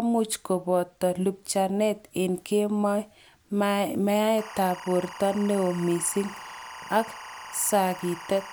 komuch koboto lupchanet en kemoi, maatab borto newo missing ak sakitet.